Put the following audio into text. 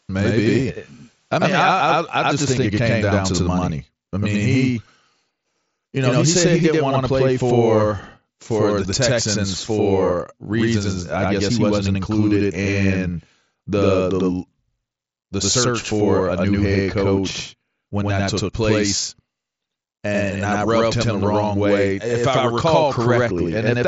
maybe. I mean, I, I I just think it came down to the money. I mean, he you know, he said he didn't want to play for for the Texans for reasons I guess he wasn't included in the the the search for a new head coach when that took place and and I rubbed him the wrong way if I recall correctly and if